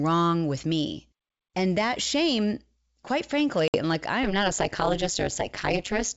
wrong with me. And that shame quite frankly, and like I am not a psychologist or a psychiatrist,